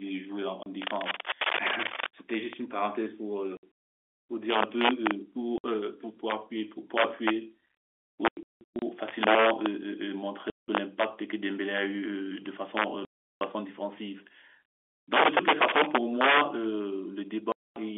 de jouer en, en défense. C'était juste une parenthèse pour, euh, pour dire un peu euh, pour, euh, pour pour appuyer pour pour appuyer oui puis pour facilement euh, euh, euh, montrer peu l'impact que Dembélé a eu euh, de façon euh, façon défensive. Donc de toutes les façons pour moi euh, le débat il